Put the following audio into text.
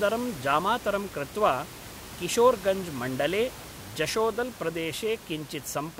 जामातरं कृत्वा किशोरगञ्ज् मण्डले जशोदल् प्रदेशे किञ्चित्